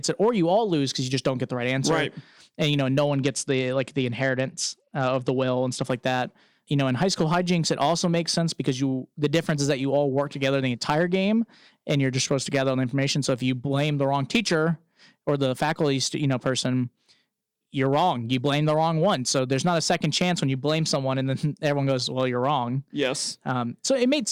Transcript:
it, or you all lose because you just don't get the right answer. Right. And you know, no one gets the like the inheritance uh, of the will and stuff like that. You know, in high school hijinks, it also makes sense because you the difference is that you all work together the entire game, and you're just supposed to gather all the information. So if you blame the wrong teacher or the faculty, you know, person, you're wrong. You blame the wrong one. So there's not a second chance when you blame someone and then everyone goes, well, you're wrong. Yes. Um, so it made